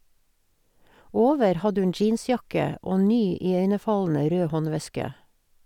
Over hadde hun jeansjakke og ny iøynefallende rød håndveske.